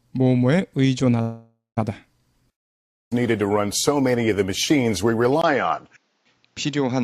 뭐뭐에 의존하다 의지하다 needed to run so many of the machines we rely on. 필요한